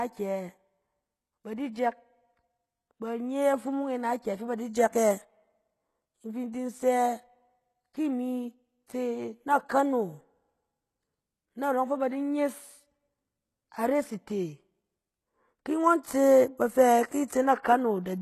kyɛ? Ba di jɛk, ba nye afumung e na akyɛ? Fɛ ba di jɛk ɛ? In fin tin sɛ, ki imi tse na kano, narɔ yɔng fɛ ba di nyes ares ite. Ki ngɔn tse, ba fɛ, ki i tse na kano, da